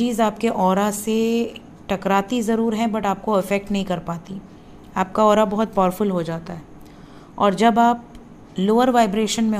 आपके और से टकराती ज़रूर हैं बट आपको अफेक्ट नहीं कर पाती आपका और बहुत पावरफुल हो जाता है और जब आप लोअर वाइब्रेशन में